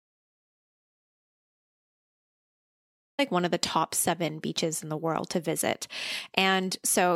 beaches like one of the top seven beaches in the world to visit. And so,